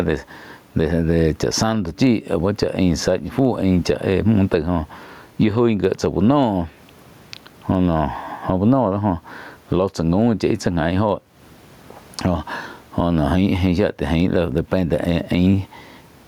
de-de chá santo chi lau chá ain zá ni fu ain chá éh mü taih góh yíu joíh gíe tsáh úh noh jóh noh úh noh doh joh ló tsá jaum chá íh tsá jain óh jóh-jóh noh ain-ain shía tai ain depende ain